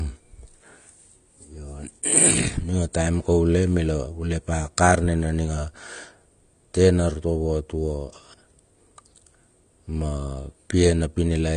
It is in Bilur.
ninga taem kaule mila ule pa kar nina ninga tena artovo a tua ma pia na pinilai